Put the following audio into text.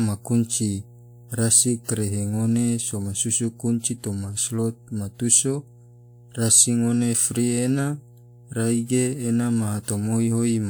ma kunci, rasi karehe ngone so masusu kunci toma slot ma tuso, rasi ngone fri ena rai ge ena ma tomoi hoi